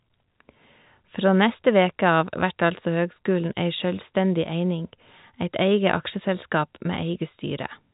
Frå neste veke av vert altså høgskulen ei sjølvstendig eining, eit eige aksjeselskap med eige styre.